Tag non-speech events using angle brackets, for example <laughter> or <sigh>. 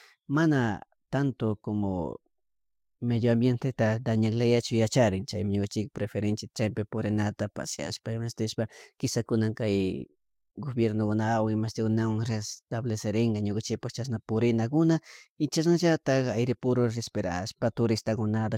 <hesitation> mana tanto como medioambiente ta dañalayachun yacharin chay ñuka chik preferencia trenpe purinata pasiashpa munatishpa quisakunka kay gobiernoku <unintelligible> establecirinka ñukape chashna purinakuna y chashnallataka aire puro respirashpa turistaku nada